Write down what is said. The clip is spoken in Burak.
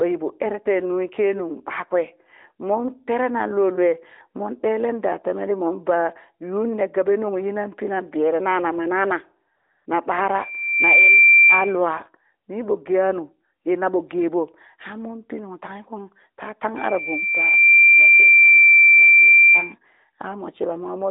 ɓa yiɓo ere ten nunghi kenung ɓakwe mon tere nan lo lue mon ɗelen da temetɗi mon baa yu ne gaɓe nung yi nan pi nan bere na na ma nana na ɓara na ill a lua miɓo geha nu ye naɓo geɓo an mun pi nung tanghe kung ta tang ara gon ba luashe tama ɓa piha tang a mo shiɓa mwa mon